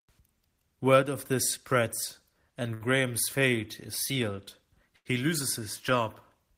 Word of this spreads, and Graham's fate is sealed; he loses his job.